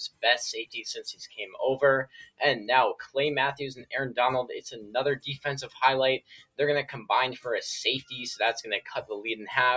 best safeties since he's came over. And now Clay Matthews and Aaron Donald, it's another defensive highlight. They're going to combine for a safety, so that's going to cut the lead in half